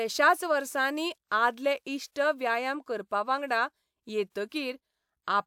कितलेशाच वर्सांनी आदले इश्ट व्यायाम करपाक वांगडा येतकीर